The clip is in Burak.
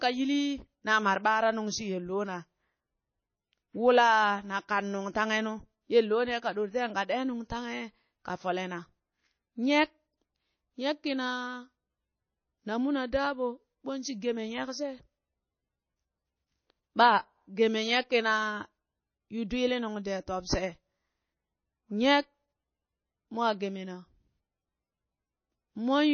ka yilii na mare ɓaaranung shi yele loona, wulaa na kan nungtanghenu yele loonee ka ɗore ka ɗee nungtahe ka folena. Nyek, nyek kinaa na mu na daaɓo ɓon shi geme nyek she ɓa geme nyek kina u dwiilinung dee tub she, nyek mwaa geme na mon